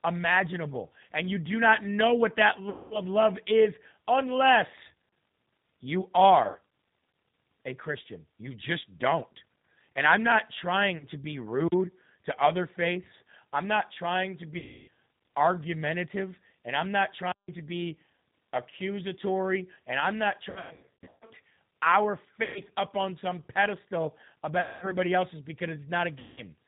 imaginable. And you do not know what that of love is unless you are a Christian. You just don't. And I'm not trying to be rude to other faiths. I'm not trying to be argumentative. And I'm not trying to be accusatory. And I'm not trying to put our faith up on some pedestal above everybody else's because it's not a game.